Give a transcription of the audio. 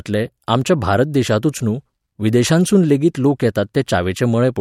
आमच्या भारत देशांतूच न्हूं, विदेशांतसूनलेगीत लोक येतात ते च्यावेचे मळे